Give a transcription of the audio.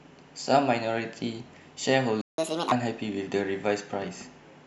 some minority shareholders remain unhappy with the revised price